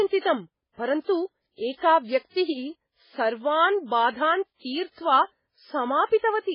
चिन्तितं, परन्तु एका व्यक्तिः सर्वान् बाधान् तीर्त्वा समापितवती।